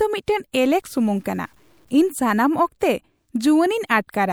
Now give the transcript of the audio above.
ᱫᱚ ᱢᱤᱫᱴᱟᱝ ᱮᱞᱮᱠ ᱥᱩᱢᱩᱝ ᱠᱟᱱᱟ ᱾ ᱤᱧ ᱥᱟᱱᱟᱢ ᱚᱠᱛᱮ ᱡᱩᱶᱟᱱᱤᱧ ᱟᱴᱠᱟᱨᱟ